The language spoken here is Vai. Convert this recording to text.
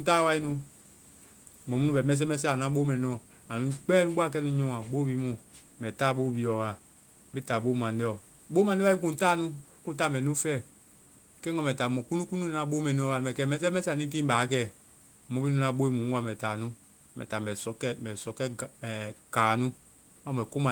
ta wae nu, mɔ mu nu bɛ mɛsɛmɛsɛ, anua bo mɛ nuɔ. Anu kpɛɛ nu bɔa kɛ nyɔ a bo bi nunuɔ. Mɛ ta bo biɔ wa. Me ta bo mandeɔ. Bo mande wae, ŋ kuŋ ta nu. Ŋ kuŋ ta mɛ nu fɛ. Kɛ ŋ wa mɛ ta mɔ kundukundu mɛ nu a bo mɛ nuɔ wa ke. Anu gbi bɛ mɛsɛmɛsɛ. Anu gbi laŋ kɛ. Mɔ mɛ nu nu a bɔe mu ŋ wa mɛ ta nu. Mɛ taa mɛ sɔkɛ-mɛ sɔkɛ kaa nu. Ŋ wa mɛ ko mande